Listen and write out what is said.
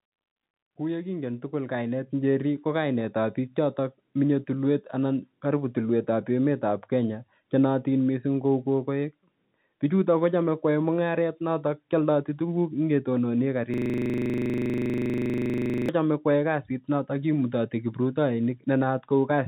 kou yekingen tuul kainet njeri kokainetab bik choton menye menye tulwet anan karipu tulwetab emetab kenya chenootin mising ko kokoek bichuto kochome koyoe mungaret notok kioldo tuguk en yetonen garishek kochome koyoe kazit notok kimutoti kiprutoinik nenaat kokazitab